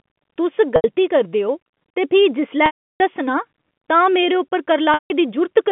तुस गलती करदे ओ ते फ्ही जिसलै दस्सनां तां मेरे उप्पर करलाने दी जुर्त